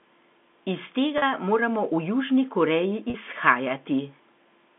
Iz tega moramo v Južni Koreji izhajati.